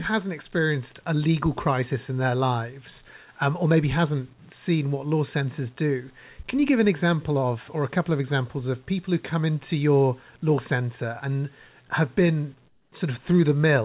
hasn't experienced a legal crisis in their lives, um, or maybe hasn't seen what law centres do, can you give an example of, or a couple of examples of people who come into your law centre and have been sort of through the mill